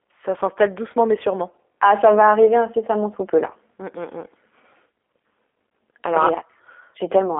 ça s'installe doucement mais sûrement. Ah, ça va arriver incessamment sous peu là. Hum, hum, hum. Alors, j'ai tellement